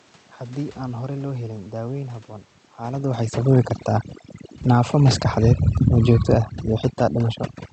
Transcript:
Haddii aan hore loo helin, daaweyn habboon, xaaladdu waxay sababi kartaa naafo maskaxeed oo joogto ah iyo xitaa dhimasho.